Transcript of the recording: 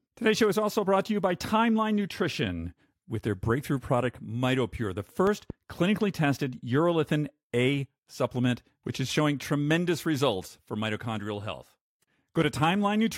Today's show is also brought to you by Timeline Nutrition with their breakthrough product MitoPure, the first clinically tested urolithin A supplement, which is showing tremendous results for mitochondrial health. Go to